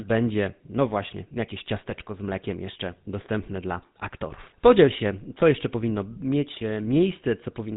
będzie, no właśnie, jakieś ciasteczko z mlekiem jeszcze dostępne dla aktorów. Podziel się, co jeszcze powinno mieć e, miejsce, co powinno